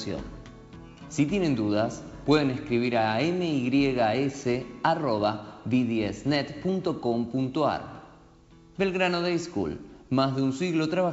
Si tienen dudas, pueden escribir a mys.bdsnet.com.ar Belgrano Day School más de un siglo